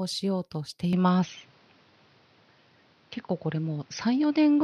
をしようとしています。結構これもう3、4年ぐ